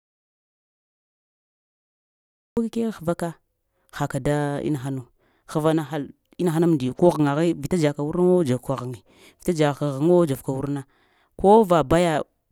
kegh hva ka haka da ina hanu havana hal inaha amdiə ko ghin ghe, vita dzaka wurnawo dzuv-ka ghiŋə, vita ghiŋo dzuv-ka wurna ko va baya